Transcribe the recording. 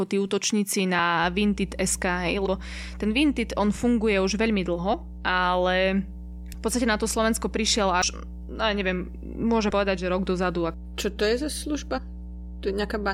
tí útočníci na Vintit SK, hej, lebo ten Vintit on funguje už veľmi dlho, ale v podstate na to Slovensko prišiel až no ja neviem, môžem povedať, že rok dozadu. Čo to je za služba? To je nejaká